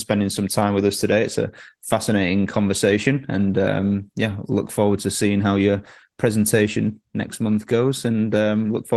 spending some time with us today. It's a fascinating conversation, and um, yeah, look forward to seeing how your presentation next month goes, and um, look forward